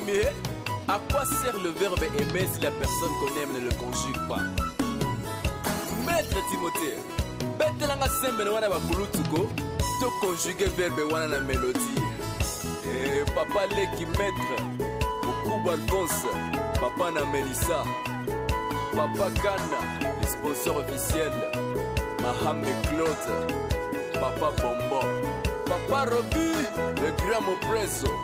eh, à quoi sert le verbe aimer si la personne qu'on aime ne le conjugue pas Maître Timothée betelanga sembene wana babulutuko to konjuge verbe wana na melodi e eh, papa leki maître mokubu alphonse papa na melisa papa kana le sponsor officiel mahame claude papa bombo papa robu le grand mopreso